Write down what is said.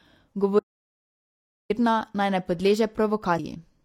Govoril mirna, naj ne podleže provokaciji.